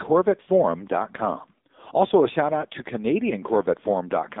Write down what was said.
midenginecorvetteforum.com. Also, a shout out to CanadianCorvetteForum.com,